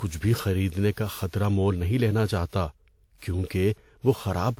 کچھ بھی خریدنے کا خطرہ مول نہیں لینا چاہتا کیونکہ وہ خراب